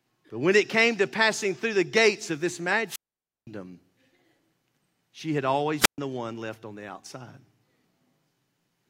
But when it came to passing through the gates of this magic kingdom, she had always the one left on the outside.